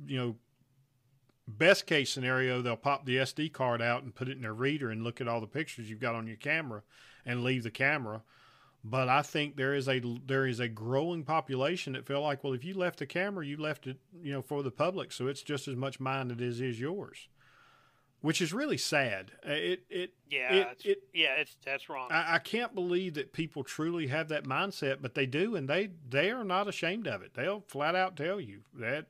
you know, best case scenario, they'll pop the SD card out and put it in their reader and look at all the pictures you've got on your camera and leave the camera. But I think there is a there is a growing population that feel like, well, if you left the camera, you left it, you know, for the public, so it's just as much mine as it is, is yours which is really sad. Uh, it it yeah it, it, yeah it's that's wrong. I, I, can't believe that people truly have that mindset, but they do, and they they are not ashamed of it. They'll flat out tell you that